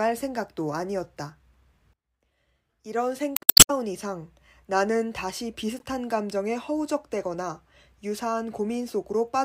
생각도 아니었다. 이런 생각이 찾아온 이상 나는 다시 비슷한 감정에 허우적대거나 유사한 고민 속으로